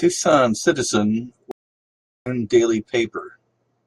"Tucson Citizen": afternoon daily paper.